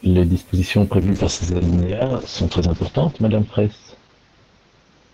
Les dispositions prévues par ces alinéas sont très importantes, madame Fraysse.